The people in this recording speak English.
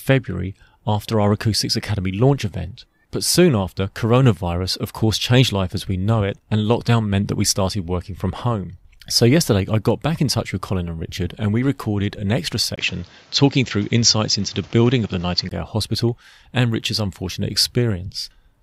February after our Acoustics Academy launch event. But soon after, coronavirus, of course, changed life as we know it, and lockdown meant that we started working from home. So, yesterday, I got back in touch with Colin and Richard, and we recorded an extra section talking through insights into the building of the Nightingale Hospital and Richard's unfortunate experience.